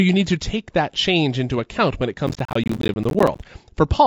you need to take that change into account when it comes to how you live in the world. For